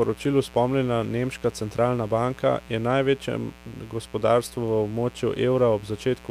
poročilu spomnila nemška centralna banka, je največjemu gospodarstvu v območju evra ob začetku